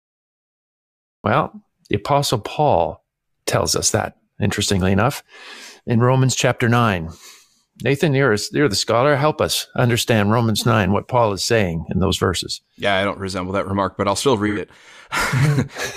these Well, the Apostle Paul tells us that, interestingly enough, in Romans chapter 9. Nathan, you're, you're the scholar. Help us understand Romans 9, what Paul is saying in those verses. Yeah, I don't resemble that remark, but I'll still read it.